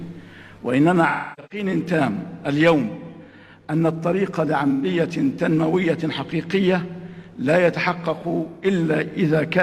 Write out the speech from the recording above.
وإننا على يقين تام اليوم أن الطريق لعملية تنموية حقيقية لا يتحقق إلا إذا كان